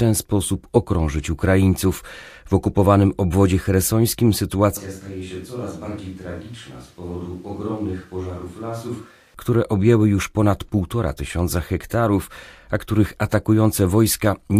ten sposób okrążyć Ukraińców. W okupowanym obwodzie cheresońskim sytuacja staje się coraz bardziej tragiczna z powodu ogromnych pożarów lasów, które objęły już ponad półtora tysiąca hektarów, a których atakujące wojska nie